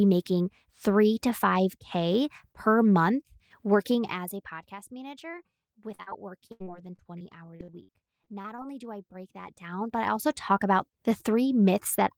making three to 5K per month working as a podcast manager without working more than 20 hours a week not only do I break that down, but I also talk about the three myths that